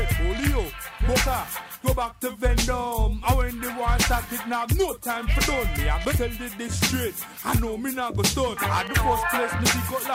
Olio, Boca, Go back to Venom. I when the war started, now no time for done. Me, I go tell you this straight. I know me not go stone. At the first place, me see up